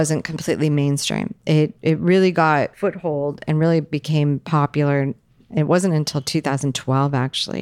wasn't completely mainstream it it really got foothold and really became popular it wasn't until 2012 actually